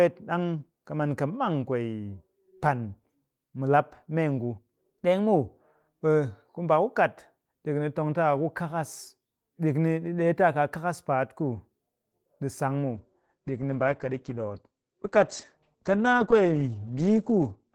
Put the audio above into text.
weet ɗang ka man ka mang kwee pan lap meengu. ɗeng muw, ɓe ku mbaa ku kat ɗik ni ɗi tong ta a ku kakas. ɗik ni ɗi ɗee ta a kaa kakas paat ku ɗi sang muw. ɗik ni mbaa ka ɗi ki ɗoot. ɓe kat ka naa kwee mbii ku